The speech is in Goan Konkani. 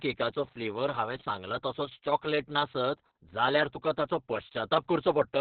केकाचो फ्लेवर हांवें सांगला तसोच चॉकलेट नासत जाल्यार तुकां ताचो पश्चाताप करचो पडटलो.